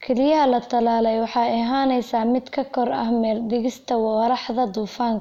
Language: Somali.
Kelyaha la tallaalay waxa ay ahaanaysaa mid ka xor ah meel dhigista walaxda dufanka leh